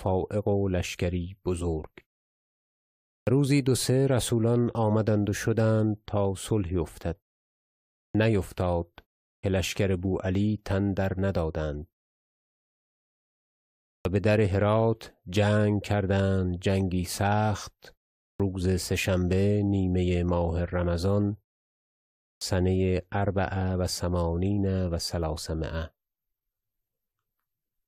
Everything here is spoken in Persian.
فائق و لشکری بزرگ روزی دو سه رسولان آمدند و شدند تا صلحی افتد نیفتاد که لشکر علی تن در ندادند و به در هرات جنگ کردند جنگی سخت روز سهشنبه نیمه ماه رمضان سنه اربع و سمانین و سلاسمعه